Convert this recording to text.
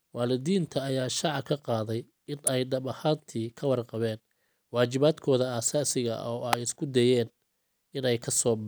Waalidiinta ayaa shaaca ka qaaday in ay dhab ahaantii ka warqabeen waajibaadkooda aasaasiga ah oo ay isku dayeen inay ka soo